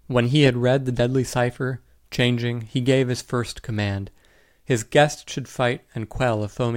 When he had read the deadly cipher, changing, he gave his first command. His guest should fight and quell a foaming